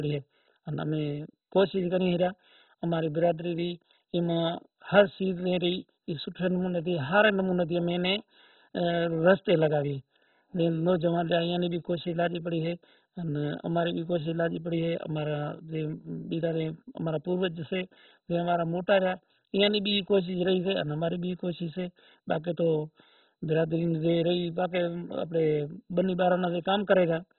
ہرکو